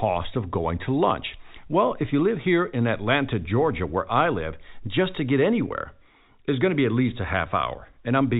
cost of going to lunch? Well, if you live here in Atlanta, Georgia, where I live, just to get anywhere, is going to be at least a half hour, and I'm being